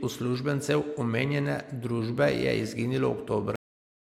uslužbencev omenjene družbe je izginilo oktobra